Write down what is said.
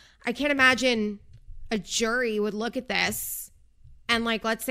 I can't imagine a jury would look at this and like let's say